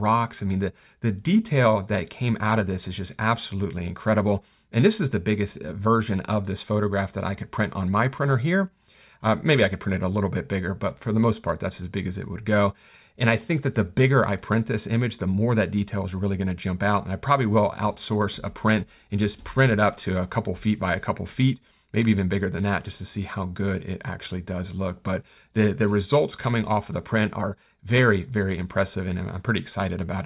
rocks. I mean, the, the detail that came out of this is just absolutely incredible. And this is the biggest uh, version of this photograph that I could print on my printer here. Uh, maybe I could print it a little bit bigger, but for the most part, that's as big as it would go. And I think that the bigger I print this image, the more that detail is really gonna jump out. And I probably will outsource a print and just print it up to a couple feet by a couple feet, maybe even bigger than that, just to see how good it actually does look. But the, the results coming off of the print are very, very impressive, and I'm pretty excited about